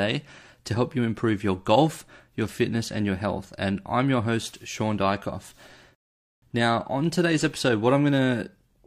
today to help you improve your golf, your fitness, and your health. And I'm your host, Shaun Diachkoff. Now, on today's episode, what I'm going to